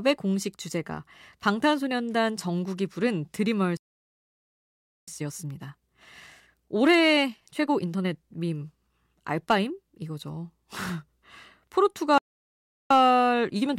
공식 주제가 방탄소년단 정국이 부른 드리멀스였습니다. 올해 최고 인터넷 밈 알바임 이거죠. 포르투갈 이기면